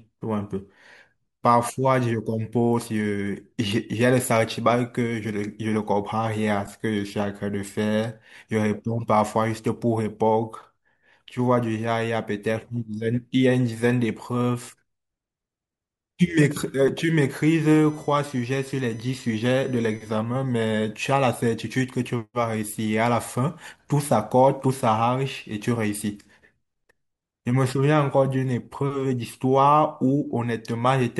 tout un peu. Parfois, je compose, je- j'ai j'ai le sentiment que je ne je ne comprends rien à ce que je suis en train de faire. Je réponds parfois juste pour répondre. Tu vois, déjà, il y a peut-être une dizaine, il y a une dizaine d'épreuves. Tu m'écri- euh, tu maîtrises trois sujets sur les dix sujets de l'examen, mais tu as la certitude que tu vas réussir. Et à la fin, tout s'accorde, tout s'arrange et tu réussis. Je me souviens encore d'une épreuve d'histoire où, honnêtement, j'étais